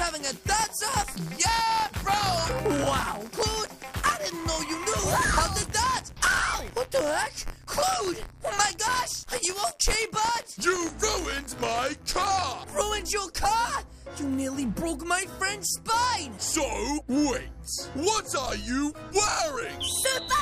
having a dance-off? Yeah, bro! Wow, dude, I didn't know you knew! How did that? Ow! What the heck? Crude! Oh my gosh! Are you okay, bud? You ruined my car! Ruined your car? You nearly broke my friend's spine! So, wait. What are you wearing? Super